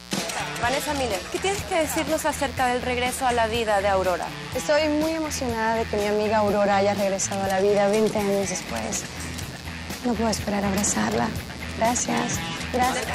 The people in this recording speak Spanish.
Vanessa Miller, ¿qué tienes que decirnos acerca del regreso a la vida de Aurora? Estoy muy emocionada de que mi amiga Aurora haya regresado a la vida 20 años después. No puedo esperar a abrazarla. Gracias. Gracias.